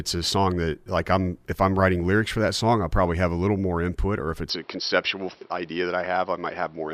it's a song that like i'm if i'm writing lyrics for that song i'll probably have a little more input or if it's a conceptual idea that i have i might have more